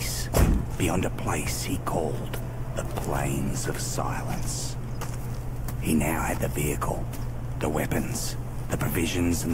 peace beyond a place he called the Plains of Silence. He now had the vehicle, the weapons, the provisions, and